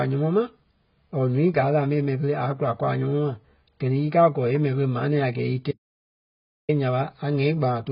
nyɔmɔɔ ma or núu kaa la mii yée mɛi pere a kula kwaa nyɔmɔɔ ma. Gɛ ni í kàa kɔɔ yée mɛi pere maa nɛ̃ɛ a gɛɛ í tɛɛ kɛi nya ɓa a ŋ̀ɛ́i-gɓaa tóo